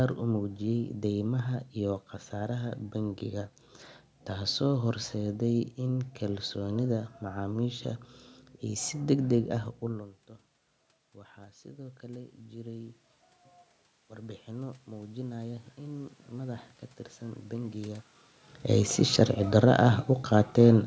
u muujiyay daymaha iyo khasaaraha bangiga, taasoo horseeday in kalsoonidii macaamiisha ay si degdeg ah u lunto. Waxaa sidoo kale jiray warbixino muujinaya in madax ka tirsan bangiga ay si sharci darro ah u qaateen